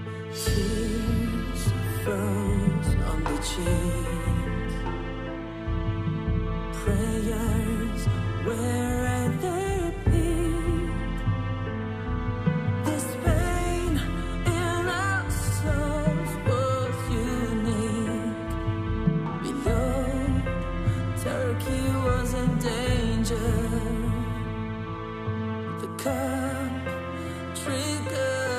Prayers where at their peak. This pain in our souls was unique. Below, Turkey was in danger. The car.